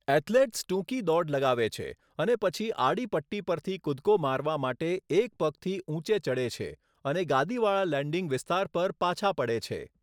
Athletes ટૂંકી દોડ લગાવે છે અને પછી આડી પટ્ટી પરથી કૂદકો મારવા માટે એક પગથી ઊંચે ચડે છે અને ગાદીવાળા લેન્ડિંગ વિસ્તાર પર પાછા પડે છે.